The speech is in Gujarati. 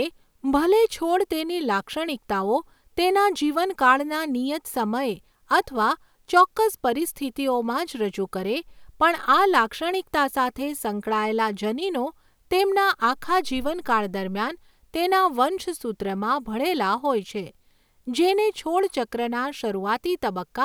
ભલે છોડ તેની લાક્ષણિકતાઓ તેના જીવનકાળના નિયત સમયે અથવા ચોક્કસ પરિસ્થિતિઓમાં જ રજૂ કરે પણ આ લાક્ષણિકતા સાથે સંકળાયેલા જનીનો તેમના આખા જીવનકાળ દરમિયાન તેના વંશસૂત્રમાં ભળેલા હોય છે, જેને છોડ ચક્રના શરૂઆતી તબક્કામાં